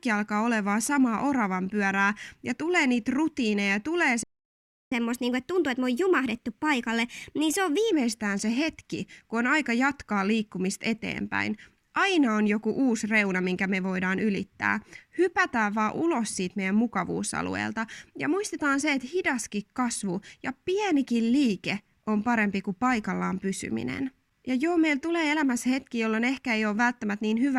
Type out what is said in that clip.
alkaa olevaa samaa oravan pyörää ja tulee niitä rutiineja, tulee semmoista, niin kuin, että tuntuu, että mä oon jumahdettu paikalle, niin se on viimeistään se hetki, kun on aika jatkaa liikkumista eteenpäin aina on joku uusi reuna, minkä me voidaan ylittää. Hypätään vaan ulos siitä meidän mukavuusalueelta ja muistetaan se, että hidaskin kasvu ja pienikin liike on parempi kuin paikallaan pysyminen. Ja joo, meillä tulee elämässä hetki, jolloin ehkä ei ole välttämättä niin hyvä